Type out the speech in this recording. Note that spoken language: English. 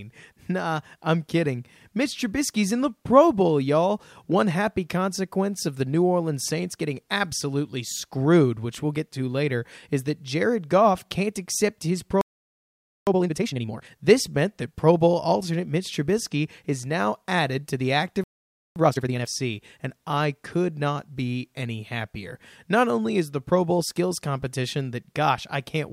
Nah, I'm kidding. Mitch Trubisky's in the Pro Bowl, y'all. One happy consequence of the New Orleans Saints getting absolutely screwed, which we'll get to later, is that Jared Goff can't accept his Pro Bowl invitation anymore. This meant that Pro Bowl alternate Mitch Trubisky is now added to the active roster for the NFC, and I could not be any happier. Not only is the Pro Bowl skills competition that, gosh, I can't